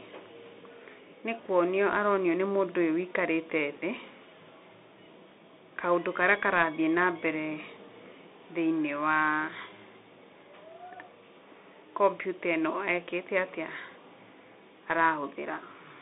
nĩ kũonio aronio nĩ mũndũ ũyũ wĩikarĩte thĩ, kaũndũ karĩa karathiĩ na mbere thĩinĩ wa[uhh]kompyuta ĩno ekĩte atĩa ,arahũthĩra,